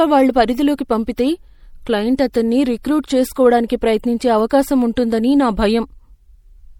వాళ్ళ పరిధిలోకి పంపితే, క్లయింట్ అతన్ని రిక్రూట్ చేసుకోవడానికి ప్రయత్నించే అవకాశం ఉంటుందని నా భయం.